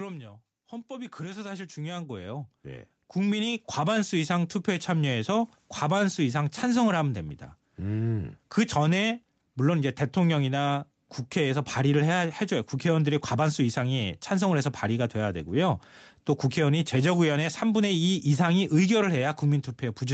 그럼요. 헌법이 그래서 사실 중요한 거예요. 네. 국민이 과반수 이상 투표에 참여해서 과반수 이상 찬성을 하면 됩니다. 음. 그 전에 물론 이제 대통령이나 국회에서 발의를 해야 해줘요. 국회의원들이 과반수 이상이 찬성을 해서 발의가 돼야 되고요. 또 국회의원이 제적의원의 3분의 2 이상이 의결을 해야 국민투표에 붙일